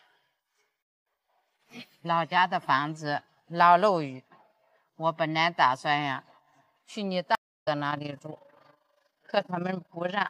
老家的房子老漏雨，我本来打算呀，去你大哥那里住，可他们不让。